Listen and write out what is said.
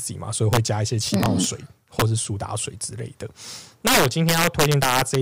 嘛，所以会加一些气泡水或是苏打水之类的。那我今天要推荐大家这一